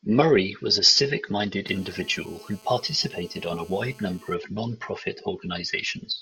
Murray was a civic-minded individual who participated on a wide number of nonprofit organizations.